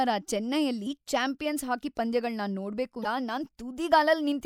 ಚೆನ್ನೈಯಲ್ಲಿ champions hockey ಪಂದ್ಯಗಳ್ನ ನೋಡ್ಬೇಕೂಂತ ನಾನ್ ತುದಿಗಾಲಲ್ಲ್‌